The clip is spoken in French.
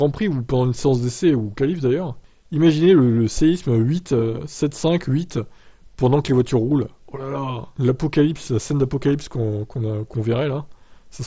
Grand Prix ou pendant une séance d'essai ou calife d'ailleurs. Imaginez le, séisme 8, 7, 5, 8 pendant que les voitures roulent. Oh là là, l'apocalypse, la scène d'apocalypse qu'on verrait là, ça